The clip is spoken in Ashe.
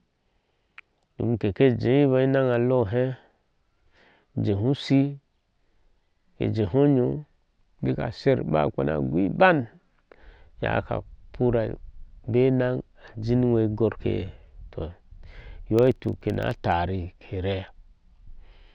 don keke jehi mboo enaŋ a lea oheh jehe ushii jehi onyo bike sher, ba kpana gi ebaŋ iye haka purr a bea eneŋ a jiin wei ogɔr eye toh inyo ituke kena tari ke rɛɛ